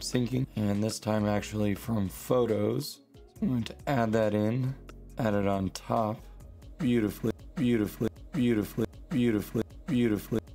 syncing, and this time actually from photos. So I'm going to add that in added on top, beautifully